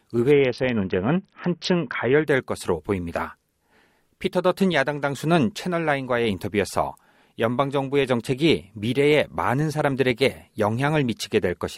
의회에서의 논쟁은 한층 가열될 것으로 보입니다. 피터 더튼 야당 당수는 채널라인과의 인터뷰에서 연방정부의 정책이 미래에 많은 사람들에게 영향을 미치게 될